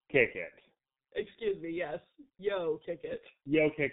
kick it. Excuse me, yes. Yo, kick it. Yo, kick